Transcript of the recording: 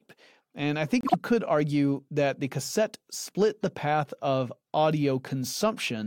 And I think you could argue that the cassette split the path of audio consumption